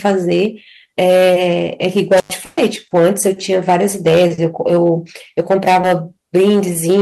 fazer. É, é que igual te falei, tipo, antes eu tinha várias ideias, eu, co- eu, eu comprava brindezinho,